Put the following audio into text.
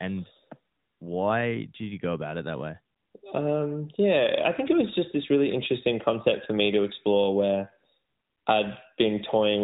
and why did you go about it that way um, yeah, I think it was just this really interesting concept for me to explore where I'd been toying